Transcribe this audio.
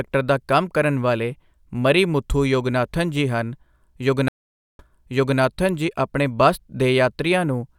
conductor ਦਾ ਕੰਮ ਕਰਨ ਵਾਲੇ ਮਰੀ ਮੁਥੂ ਯੋਗਨਾਥਨ ਜੀ ਹਨ, ਯੋਗਨਾਥਨ ਜੀ ਆਪਣੇ ਬੱਸ ਦੇ ਯਾਤਰੀਆਂ ਨੂੰ